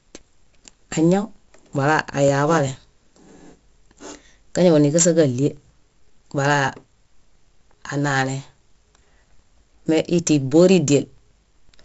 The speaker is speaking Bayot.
. Añaw bala ayaḃale káñaḃaniġasaġaɭie balaa anale. Me íi tíboridie,